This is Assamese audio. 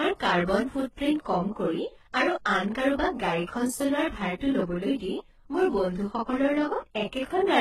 কাৰ্বন ফুটপ্ৰিন্ট কম কৰি আৰু আন কাৰোবাক গাড়ীখন চলোৱাৰ ভাৰটো ল'বলৈ দি মোৰ বন্ধুসকলৰ লগত একেখন